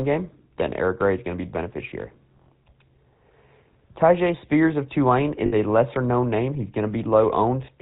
game, then Eric Gray is going to be the beneficiary. Tyjae Spears of Tulane is a lesser known name. He's going to be low owned.